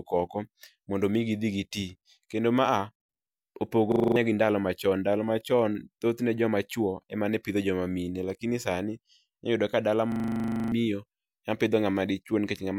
oko mondo mi gi dhi gi ti kendo ma a opogore ahinya gi ndalo machon, ndalo machon thothne joma chwo ema ne pitho joma mine lakini inya yudo ka dala miyo ema pitho ngama dichuo nikech ngama